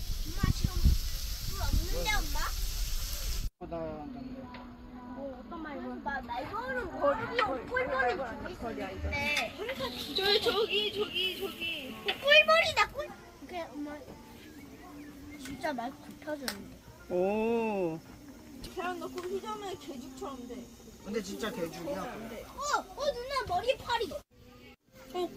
엄마 지금 물 없는데 엄마? 날아간 건데 어, 어떤 말벌? 말벌 거기 꿀벌은 저기 저기 저기 꿀벌이다 꿀 그래 엄마 진짜 말 굽혀주는데 오 태양과 꿀 희점의 개죽처럼 돼 근데 진짜 개죽이야. 근데. 어! 어 누나 머리 파리. 어